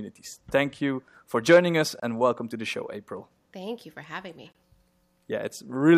communities. Thank you for joining us and welcome to the show, April. Thank you for having me. Yeah, it's really